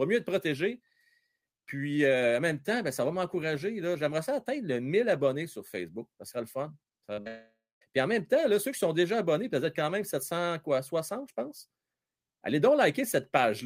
vaut mieux être protégé. Puis, euh, en même temps, ben, ça va m'encourager. J'aimerais ça atteindre le 1000 abonnés sur Facebook. Ça serait le fun. Ça serait bien Puis, en même temps, là, ceux qui sont déjà abonnés, peut-être quand même 760, je pense. Allez donc liker cette page-là.